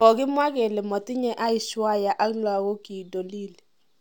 Kogimwa kele motinye Aishwarya ak logokiig dolili.